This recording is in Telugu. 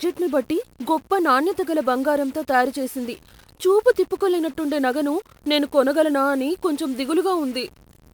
బడ్జెట్ని బట్టి, గొప్ప నాణ్యత గల బంగారంతో తయారు చేసింది, చూపు తిప్పుకోలేనట్టుండే నగను నేను కొనగలనా అని కొంచెం దిగులుగా ఉంది.